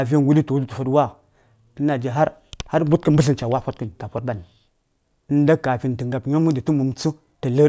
kafin guɗi tə fod wa ina jin har mbudkən mbətləm ca wa fokəni ba ta fod ɓan huŋ ghənda kafin tə ghab nyonghən ɗi tə mumtsə tə nda